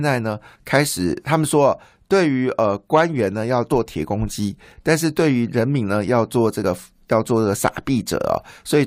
在呢，开始他们说，对于呃官员呢要做铁公鸡，但是对于人民呢要做这个要做这个撒币者啊，所以